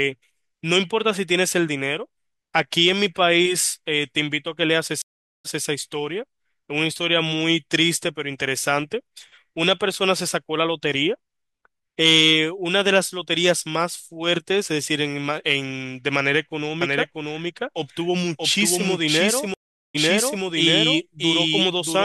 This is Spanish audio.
no importa si tienes el dinero. Aquí en mi país eh, te invito a que leas esa historia, una historia muy triste pero interesante. Una persona se sacó la lotería, eh, una de las loterías más fuertes, es decir, en ma- en- de manera económica, obtuvo muchísimo dinero y duró como dos